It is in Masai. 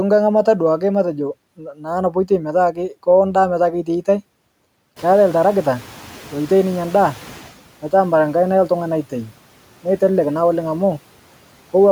nkai ngamata duake matejo naa kewo endaa metaa keitaitai, keetai iltarakita oitayu ninye endaa metaa imenkaina oltungani naitayu neitelek naa amu kewuapaa